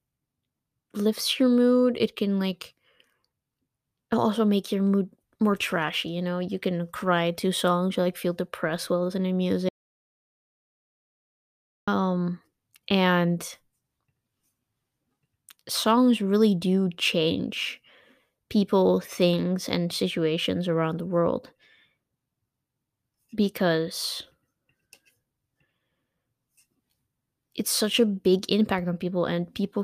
lifts your mood it can like also make your mood more trashy you know you can cry to songs you like feel depressed while listening to music um and songs really do change people things and situations around the world because it's such a big impact on people and people